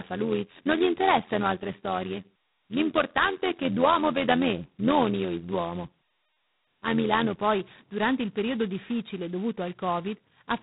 fa lui, non gli interessano altre storie. L'importante è che Duomo veda me, non io il Duomo. A Milano poi, durante il periodo difficile dovuto al Covid, ha